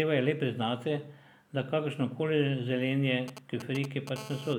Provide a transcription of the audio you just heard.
Treba je le priznati, da kakršno koli zelenje k friki pač ne